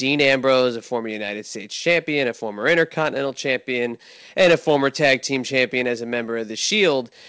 Dean Ambrose, a former United States champion, a former Intercontinental champion, and a former tag team champion as a member of the Shield.